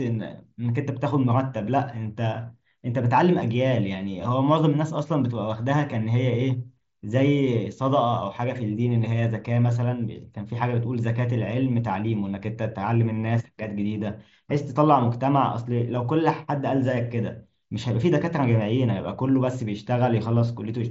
إن- انك انت بتاخد مرتب لا انت انت بتعلم اجيال يعني هو معظم الناس اصلا بتبقى واخداها كان هي ايه زي صدقة او حاجة في الدين ان هي زكاة مثلا كان في حاجة بتقول زكاة العلم تعليمه انك انت تعلم الناس حاجات جديدة بحيث تطلع مجتمع اصل لو كل حد قال زيك كده مش هيبقى في دكاترة جامعيين هيبقى كله بس بيشتغل يخلص كليته